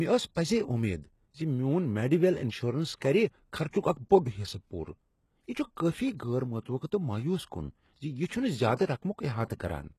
ٲس پزی امید ز میون میڈی ویل انشورنس کرِ خرچک اکھ بوٚڑ حصہٕ پورٕ۔ یہ چھ کٲفی غیر متوقع تہٕ مایوس کن ز یہ چھٗنہٕ زیادٕ رقمٗک احاطہٕ کران۔